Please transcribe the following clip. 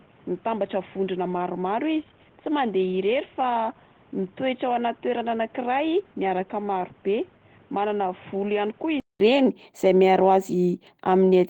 mitambatra vondrona maromaro tsy mandeha irery fa mitoetra ao anaty toerana anak'iray miaraka maro be, manana volo ihany koa izy ireny izay miharo azy amin'ny